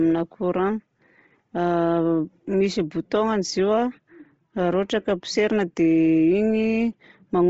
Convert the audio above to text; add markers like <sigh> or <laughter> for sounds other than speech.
amina courant. A <hesitation> misy bouton-ny izy io a raha ohatra ka potserina dia <hesitation> igny <hesitation>